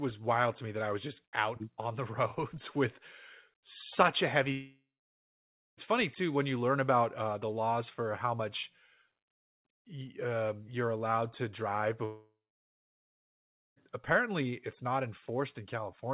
was wild to me that I was just out mm-hmm. on the roads with such a heavy it's funny too when you learn about uh, the laws for how much um you're allowed to drive apparently it's not enforced in California,